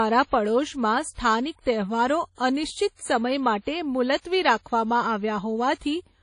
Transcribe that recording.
મારા પડોશમાં સ્થાનિક તહેવારો અનિશ્ચિત સમય માટે મુલતવી રાખવામાં આવ્યા હોવાથી